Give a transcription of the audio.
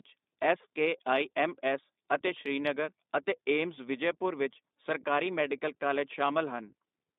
ਵਿੱਚ S K I M S ਅਤੇ ਸ੍ਰੀਨਗਰ ਅਤੇ ਏਮਜ਼ ਵਿਜੈਪੁਰ ਵਿੱਚ ਸਰਕਾਰੀ ਮੈਡੀਕਲ ਕਾਲਜ ਸ਼ਾਮਲ ਹਨ।